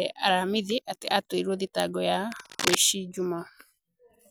alhamithi ati aratuirwo thitango ya wuici njumaa.